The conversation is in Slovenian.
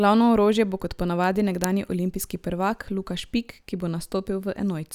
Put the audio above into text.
Glavno orožje bo kot ponavadi nekdanji olimpijski prvak Luka Špik, ki bo nastopil v enojcu.